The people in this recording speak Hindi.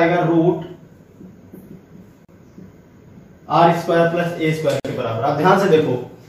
आएगा root R square plus A square के बराबर आप ध्यान से देखो